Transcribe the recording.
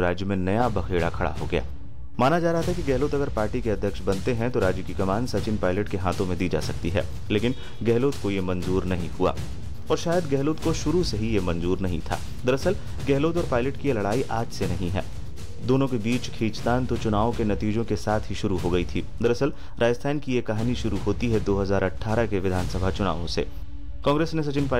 राज्य में नया बखेड़ा खड़ा हो गया माना जा रहा था कि गहलोत अगर पार्टी के अध्यक्ष बनते हैं तो राज्य की कमान सचिन पायलट के हाथों में दी जा सकती है लेकिन गहलोत को ये मंजूर नहीं हुआ और शायद गहलोत को शुरू से ही ये मंजूर नहीं था दरअसल गहलोत और पायलट की लड़ाई आज से नहीं है दोनों के बीच खींचतान तो चुनाव के नतीजों के साथ ही शुरू हो गई थी दरअसल राजस्थान की ये कहानी शुरू होती है 2018 के विधानसभा चुनावों से कांग्रेस ने सचिन